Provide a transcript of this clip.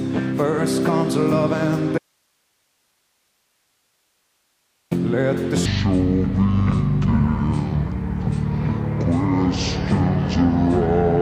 First comes love and Let the show begin. Questions arise